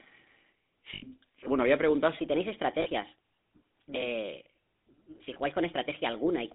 Si, bueno, había preguntado si tenéis estrategias, eh, si jugáis con estrategia alguna y